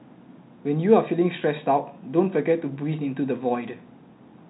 when you are feeling stressed out don't forget to breathe into the void